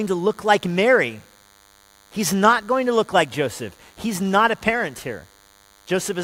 to look like Mary. He's not going to look like Joseph. He's not a parent here. Joseph is